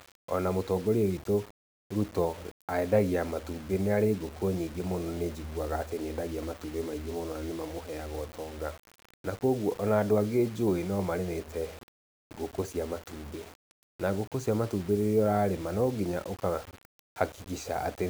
Ona mũtongoria witũ, Ruto endagia matumbĩ. Nĩarĩ ngũkũ nyingĩ mũno nĩnjiguaga atĩ nĩendagia matumbĩ maingĩ mũno na nĩ mamũheaga ũtonga. Na kogwo ona andũ angĩ njũĩ no marĩmĩte ngũkũ cia matumbĩ. Na ngũkũ cia matumbĩ rĩrĩa ũrarĩma no nginya ũkahakikisha